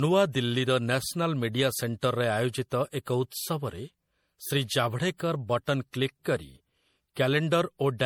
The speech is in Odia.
ନୂଆଦିଲ୍ଲୀର ନ୍ୟାସନାଲ ମିଡିଆ ସେଣ୍ଟରରେ ଆୟୋଜିତ ଏକ ଉତ୍ସବରେ ଶ୍ରୀ ଜାଭଡେକର୍ ବଟନ୍ କ୍ଲିକ୍ କରି କ୍ୟାଲେଣ୍ଡର ଓ